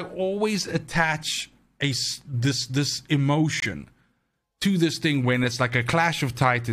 always attach a this this emotion to this thing when it's like a clash of titans.